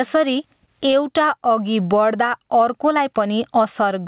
यसरी, एउटा अघि बढ्दा अर्कोलाई पनि असर